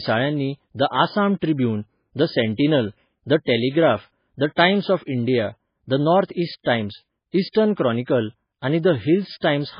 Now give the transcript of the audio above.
दिसाळ्यांनी the Assam Tribune, the Sentinel, the Telegraph, the Times of India, the North East Times, Eastern Chronicle आनी the Hills Times